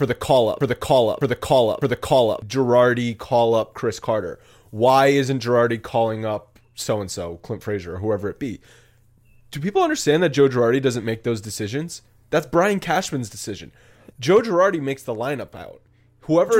Girardi call up Chris Carter? Why isn't Girardi calling up so and so, Clint Frazier, or whoever it be? Do people understand that Joe Girardi doesn't make those decisions? That's Brian Cashman's decision. Joe Girardi makes the lineup out. Whoever